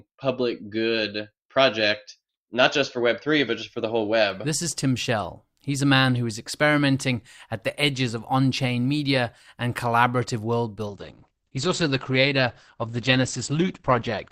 public good project, not just for Web3, but just for the whole web. This is Tim Shel. He's a man who is experimenting at the edges of on chain media and collaborative world building. He's also the creator of the Genesis Loot project,